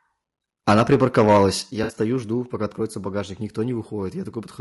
Она припарковалась. Я стою, жду, пока откроется багажник. Никто не выходит. Я такой подхожу,